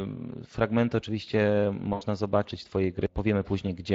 fragmenty oczywiście można zobaczyć twojej gry, powiemy później gdzie.